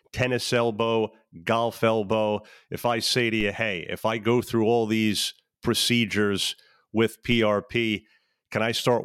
tennis elbow, golf elbow. If I say to you, hey, if I go through all these procedures with PRP, can I start